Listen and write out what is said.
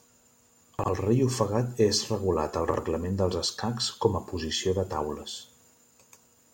El rei ofegat és regulat al reglament dels escacs com a posició de taules.